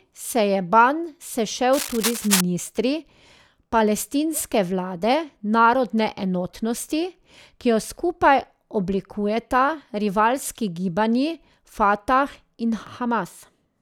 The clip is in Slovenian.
se je Ban sešel tudi z ministri palestinske vlade narodne enotnosti, ki jo skupaj oblikujeta rivalski gibanji Fatah in Hamas.